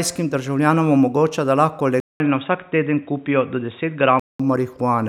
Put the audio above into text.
državljanom omogoča, da lahko legalno vsak teden kupijo do deset gramov marihuane.